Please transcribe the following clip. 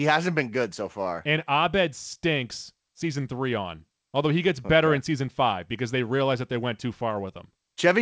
hasn't been good so far. And Abed stinks season 3 on. Although he gets better okay. in season 5 because they realize that they went too far with him. Chevy